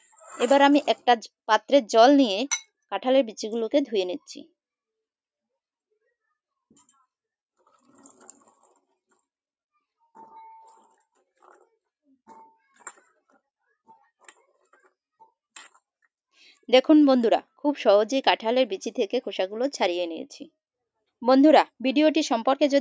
এবার আমি একটা পাত্রের জল নিয়ে কাঁঠালের বিচিগুলোকে ধুয়ে নিচ্ছি দেখুন বন্ধুরা খুব সহজেই কাঁঠালের বিচি থেকে খোসাগুলো ছাড়িয়ে নিয়েছি বন্ধুরা ভিডিওটি সম্পর্কে